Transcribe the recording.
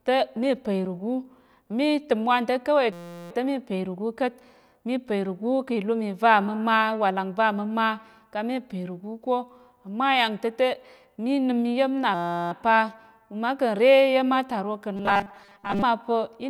te mipì rugu mi tim wantə kowai te mipa rigu ka̱t mipa irugu kilum iva mmama walang va mamma kami pì rugu ko mma yangta̱te minim iyem napa mma ka̱nre iyem atarok ka̱n lar amapa̱